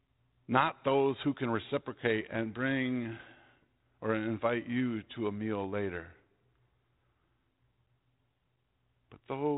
Not those who can reciprocate and bring or invite you to a meal later. But